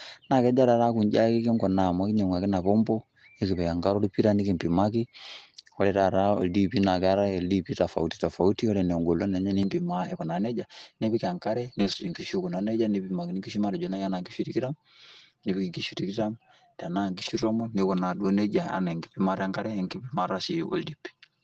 naa kejo taake inji king'unaa amu kinyang'u ake ina pombo nekipik enkare orpira nekimpimaki, ore taa ildiipi naake eetai ildipi tofauti tofauti, ore nee eng'olon enye nimpimaa aikunaa neija, nipik enkare, nisuj nkishu aikunaa neja nipimakini nkishu matejo nai ena nkishu tikitam nipik nkishu tikitam, tenaa nkishu tomon nikunaa duo neija enaa enkiimata enkare we enkipimata sii oldip.